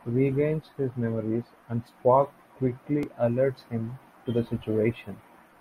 regains his memories and Spock quickly alerts him to the situation.